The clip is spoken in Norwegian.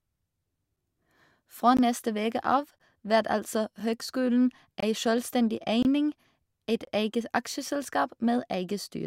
Frå neste veke av vert altså høgskulen ei sjølvstendig eining, eit eige aksjeselskap med eige styre.